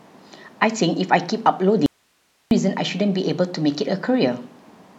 I think if I keep uploading reason I shouldn't be able to make it a career